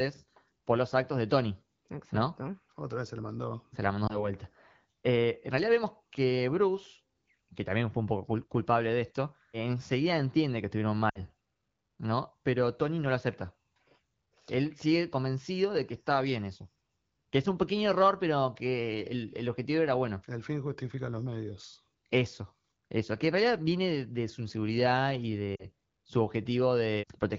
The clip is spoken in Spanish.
por los actos de Tony. Exacto. ¿no? Otra vez se la mandó. Se la mandó vuelta. Eh, en realidad vemos que Bruce, que también fue un poco culpable de esto, enseguida entiende que estuvieron mal, ¿no? Pero Tony no lo acepta. Él sigue convencido de que estaba bien eso. Que es un pequeño error, pero que el, objetivo era bueno. El fin justifica los medios. Eso, eso. Que en realidad viene de, su inseguridad y de su objetivo de proteger